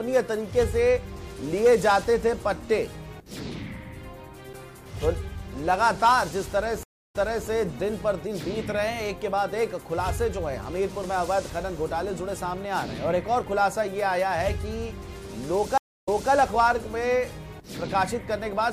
गोपनीय तरीके से लिए जाते थे पट्टे तो लगातार जिस तरह से दिन पर दिन बीत रहे हैं एक के बाद एक खुलासे जो है हमीरपुर में अवैध खनन घोटाले जुड़े सामने आ रहे हैं और एक और खुलासा ये आया है कि लोकल अखबार में प्रकाशित करने के बाद